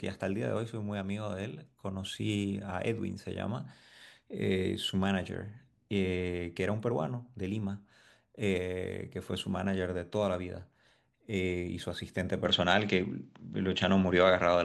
que hasta el día de hoy soy muy amigo de él. Conocí a Edwin, se llama, eh, su manager, eh, que era un peruano de Lima, eh, que fue su manager de toda la vida, eh, y su asistente personal, que Luchano murió agarrado de